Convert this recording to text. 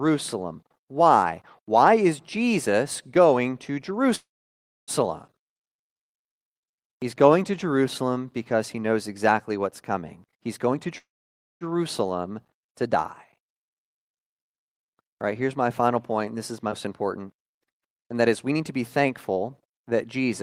Jerusalem. Why? Why is Jesus going to Jerusalem? He's going to Jerusalem because he knows exactly what's coming. He's going to Jerusalem to die. All right, here's my final point, and this is my most important, and that is we need to be thankful that Jesus